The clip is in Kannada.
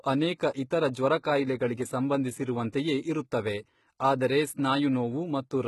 ಅನೇಕ ಇತರ ಜ್ವರ ಕಾಯಿಲೆಗಳಿಗೆ ಸಂಬಂಧಿಸಿರುವಂತೆಯೇ ಇರುತ್ತವೆ, ಆದರೆ ಸ್ನಾಯು ನೋವು ಮತ್ತು